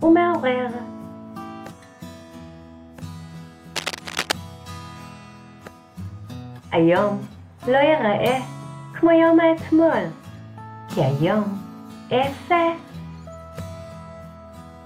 ומעורר. היום לא ייראה כמו יום האתמול, כי היום אעשה.